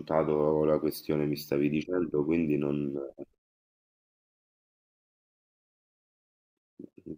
affrontato la questione, mi stavi dicendo, quindi non,